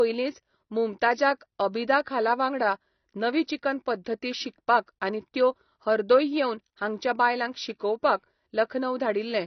पयलींच मुमताजाक अबिदा खाला वांगडा नवीचिकन पद्दती शिकपाक आनी त्यो हर्दोय येवन हांगच्या बायलांक शिकोवपाक लखनौ धाडिल्लें.